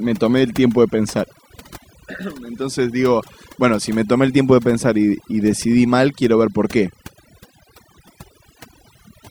me tomé el tiempo de pensar. Entonces digo, bueno, si me tomé el tiempo de pensar y, y decidí mal, quiero ver por qué.